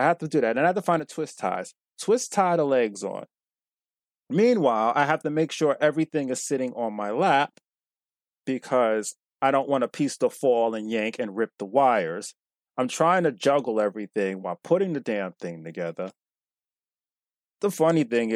have to do that. And I have to find the twist ties, twist tie the legs on. Meanwhile, I have to make sure everything is sitting on my lap because I don't want a piece to fall and yank and rip the wires. I'm trying to juggle everything while putting the damn thing together. The funny thing